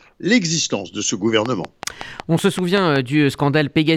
l'existence de ce gouvernement. On se souvient euh, du euh, scandale Pegasus